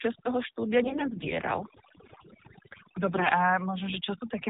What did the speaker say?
počas toho štúdia nenazbieral. Dobre, a možno, že čo sú také